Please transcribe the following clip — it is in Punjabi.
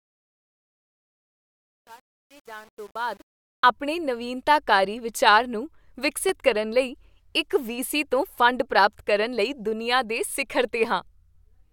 ਮੈਂ ਪੰਦਰਾਂ ਹੋਰਾਂ ਨੂੰ ਅਸਵੀਕਾਰ ਕੀਤੇ ਜਾਣ ਤੋਂ ਬਾਅਦ ਆਪਣੇ ਨਵੀਨਤਾਕਾਰੀ ਵਿਚਾਰ ਨੂੰ ਵਿਕਸਤ ਕਰਨ ਲਈ ਇੱਕ ਵੀ ਸੀ ਤੋਂ ਫੰਡ ਪ੍ਰਾਪਤ ਕਰਨ ਲਈ ਦੁਨੀਆ ਦੇ ਸਿਖਰ 'ਤੇ ਹਾਂ